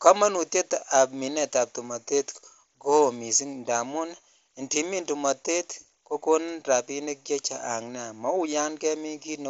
Komonutyet ab minet ab tumitet ko missing idamun indimin tumotetko konin rabinik chechang nia mau yan kein kit